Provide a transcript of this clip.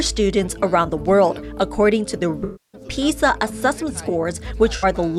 students around the world, according to the recent PISA assessment scores, which are the